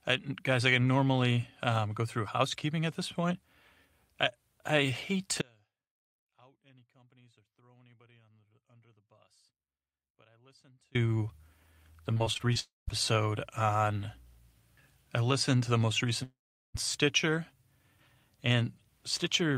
I, guys, I can normally um, go through housekeeping at this point. I, I hate to to the most recent episode on. I listened to the most recent Stitcher, and Stitcher